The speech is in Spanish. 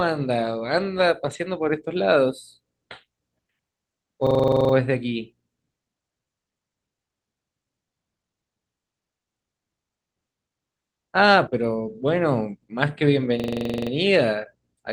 anda? ¿Anda paseando por estos lados? ¿O desde aquí? Ah, pero bueno, más que bienvenida.